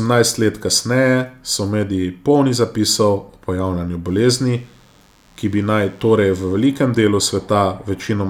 Osemnajst let kasneje so mediji polni zapisov o pojavljanju bolezni, ki bi naj torej v velikem delu sveta večinoma